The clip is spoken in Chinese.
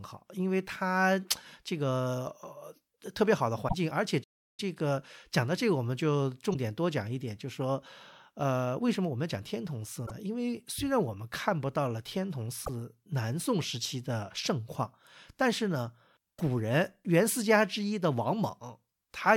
好，因为它这个特别好的环境，而且这个讲到这个，我们就重点多讲一点，就是说。呃，为什么我们讲天童寺呢？因为虽然我们看不到了天童寺南宋时期的盛况，但是呢，古人元四家之一的王猛，他